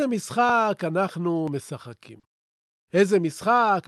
משחק אנחנו משחקים? איזה משחק